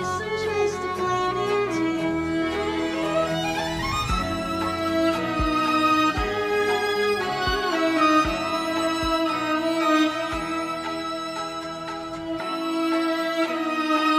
Kissing